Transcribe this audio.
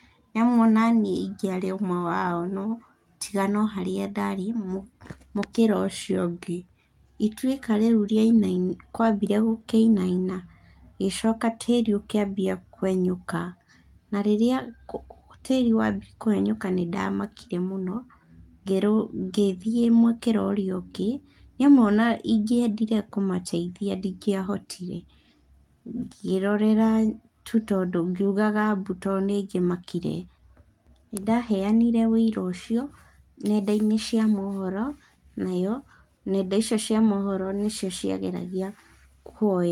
nĩ amu onaniĩ ingĩarĩ ũmwe wao, tiga noharĩa ndarĩ mũkĩra ũcio ũngĩ, itwĩka rĩũ rĩa, kwambire gũkĩinaina, ngĩcoka tĩri ũkĩambia kwenyoka, na rĩrĩa tĩri wambirie kwenyoka nĩ ndamakire mũno, ngĩrũga, ngĩthiĩ mũkĩra ũrĩa ũngĩ, nĩ amu ona ingĩendire kũmateithia, ndingĩahotire, ngĩrorera tu tondũ, ngiugaga mbu to nĩngimakire, nĩ ndaheyanire wĩira ũcio nenda -inĩ cia mohoro, nayo nenda icio cĩa mohoro nĩ cio ciageragia kũhoya